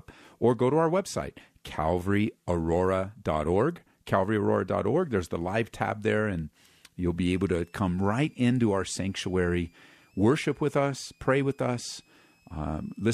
Or go to our website, calvaryaurora.org. Calvaryaurora.org. There's the live tab there, and you'll be able to come right into our sanctuary, worship with us, pray with us, um, listen